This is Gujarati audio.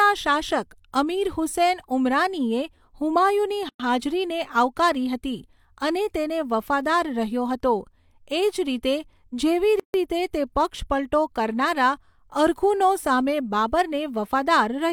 શાસક અમિર હુસૈન ઉમરાનીએ હુમાયુની હાજરીને આવકારી હતી અને તેને વફાદાર રહ્યો હતો, એ જ રીતે જેવી રીતે તે પક્ષપલટો કરનારા અરઘુનો સામે બાબરને વફાદાર